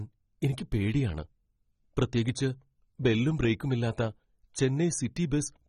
എനിക്ക് പേടിയാണ്. പ്രത്യേകിച്ച് ബെല്ലും ബ്രേക്കുമില്ലാത്ത ചെന്നൈ സിറ്റി ബസ്